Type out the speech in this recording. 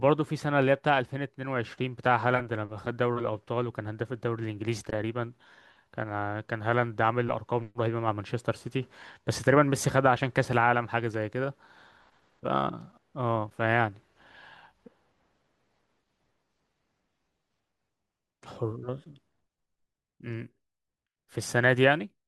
وبرضو في سنة اللي هي بتاع 2022 بتاع هالاند لما خد دوري الأبطال وكان هداف الدوري الإنجليزي تقريبا كان آه، كان هالاند عامل أرقام رهيبة مع مانشستر سيتي بس تقريبا ميسي خدها عشان كأس العالم حاجة زي كده ف اه فيعني حر- م. في السنة دي يعني